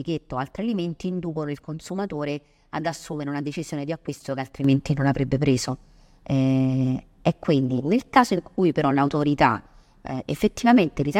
l'etichetta o altri alimenti inducono il consumatore ad assumere una decisione di acquisto che altrimenti non avrebbe preso. Eh, e quindi nel caso in cui però l'autorità eh, effettivamente ritenga